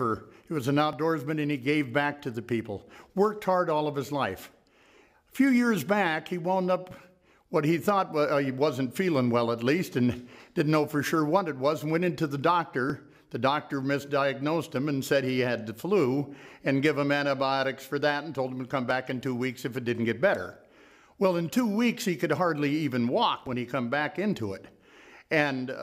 He was an outdoorsman and he gave back to the people. Worked hard all of his life. A few years back, he wound up what he thought well, uh, he wasn't feeling well at least and didn't know for sure what it was and went into the doctor the doctor misdiagnosed him and said he had the flu and give him antibiotics for that and told him to come back in two weeks if it didn't get better. Well, in two weeks, he could hardly even walk when he come back into it. And